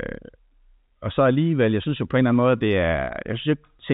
og så alligevel, jeg synes jo på en eller anden måde, det er, jeg synes jo ting